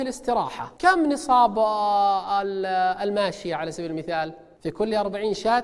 الاستراحة كم نصاب الماشية على سبيل المثال في كل أربعين شاة